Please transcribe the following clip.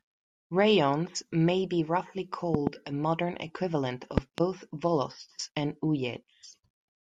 Raions may be roughly called a modern equivalent of both volosts and uyezds.